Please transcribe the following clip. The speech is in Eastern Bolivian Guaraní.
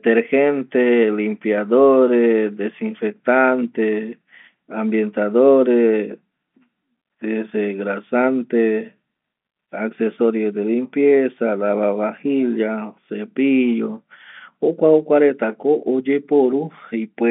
detergente, ambientadores, desengrasante, accesorios de limpieza, cepillos jokua reta ko oyepoiru ipuere